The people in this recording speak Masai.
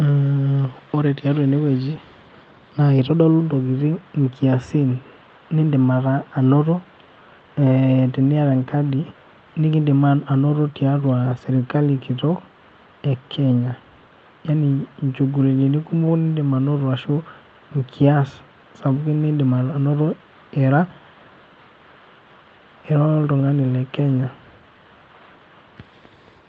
Ore tiatua enewueji, naa itodolu intokiting inkiasin nidim anoto, teniata enkadi, nidim anoto tiatua serkali kitok,e Kenya. Yani inchugulitini kumok nidim anoto, ashu inkiasin sapukin nidim anoto ira, ira oltung'ani le Kenya.